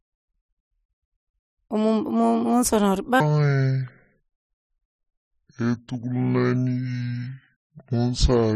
boh bannsonoh ri bange ya tuglina niyi munsari